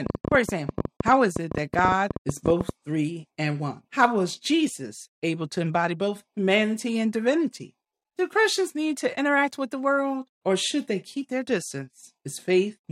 For example, how is it that God is both three and one? How was Jesus able to embody both humanity and divinity? Do Christians need to interact with the world or should they keep their distance? Is faith